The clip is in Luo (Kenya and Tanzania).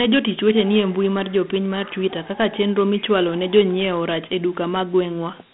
jotich weteni e mbui mar jopiny mar twita kaka chenro michwalo ne jonyiewo rach e duka ma gweng'wa